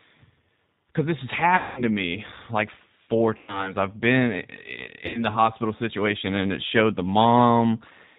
because this has happened to me like four I've been the hospital situation, and it showed the mom